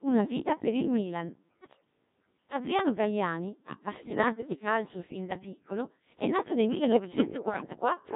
una vita per il Milan. Adriano Galliani, appassionato di calcio fin da piccolo, è nato nel 1944